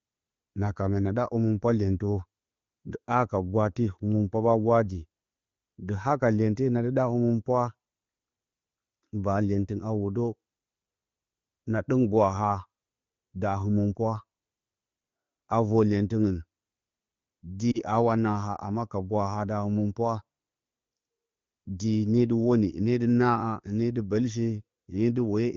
na kangə na ɗa hataurnmənpwa iyentə dɨ haka gwate həmənpwa ɓa gwadi di aka iyente na dɨ ɗa həməpwa ba iyentɨngɨn a wudə na ɗɨm gwaha da həməpwa a vər iyentingɨn dii a wa naha amma ka gwaha da həməpwa dii ne dɨ woni hɨne dɨ naha hɨ ne dɨ bəlshe hɨne dɨ woyə